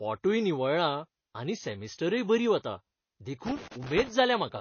पोटय निवळ्ळां आनी सेमिस्टरय बरी वता, देखून उमेद जाल्या म्हाका.